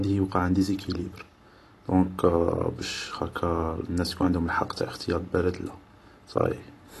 غادي يوقع ان ديزيكيليبر دونك باش هاكا الناس يكون عندهم الحق تاع اختيار البلد لا صاي